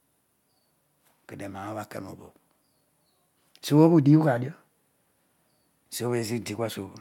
kedio eroa obho akeio bool esiobhobho udighahio esio bho bho ezila udikua suosi